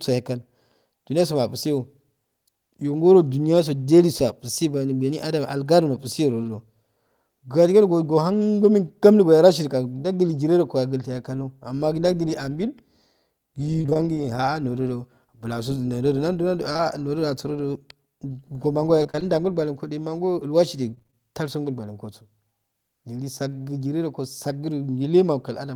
yakal duniya so apsoyo nirongodo duwyago apusigho ano bano adam ehh halgan nopusuyedo gadigle do gohun melaga ngunrddu goya rashidu ahi ndawdilu jire rongo nate gul amma ndaldilu ambil gi ndingui ahh ndodo bulau so ndo to do ah ndo do aouro do gomangoyo ya ehkal ndangol girane kode mangoyo ya ehkal ndangol giranekode mangoyo ilwasi jigi tatongo gwanagosi dinusakk jire rongo sassu nillema mikull adam